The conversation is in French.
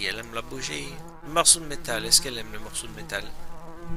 elle aime la bougie. Le morceau de métal, est-ce qu'elle aime le morceau de métal